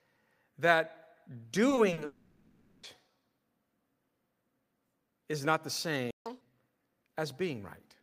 that doing is not the same as being right.